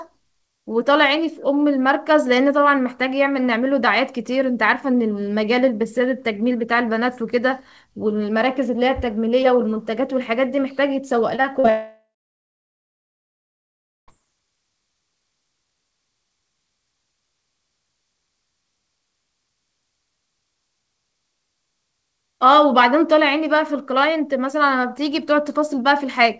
وطالع عيني في ام المركز لان طبعا محتاج يعمل نعمله دعايات كتير انت عارفه ان المجال البساد التجميل بتاع البنات وكده والمراكز اللي هي التجميليه والمنتجات والحاجات دي محتاج يتسوق لها كويس اه وبعدين طالع عيني بقى في الكلاينت مثلا لما بتيجي بتقعد تفاصل بقى في الحاجه